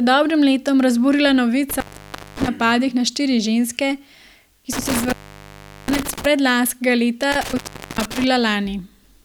dobrim letom razburila novica napadih na štiri ženske, ki predlanskega leta aprila lani.